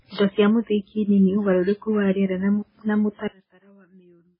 indo cia mũthingi nini, ũgarũrũku wa rĩera, na mĩtaratara mĩũru.